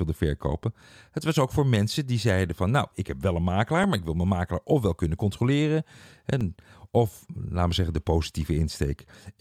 wilden verkopen. Het was ook voor mensen die zeiden van, nou, ik heb wel een makelaar, maar ik wil mijn makelaar ofwel kunnen controleren, en, of, laten we zeggen, de positieve insteek.